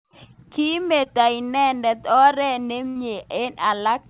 Kimitei inendet oret nemye eng alak.